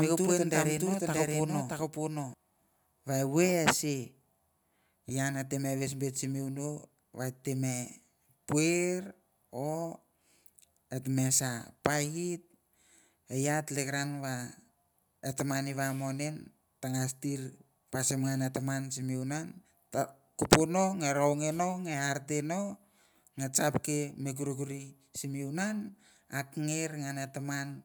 kupuen tamtur tandere in takapona wah evoi eh sih ian ate me whis bit simi wunoh or ate me puir or otme sa pait ei atlikran wah o taman eva mon nin tanga stir pasim ngan ngan en taman simi wunan takopkop no arong eh nog eh artino me chap ke me kurikuri simi wunan akngir eh taman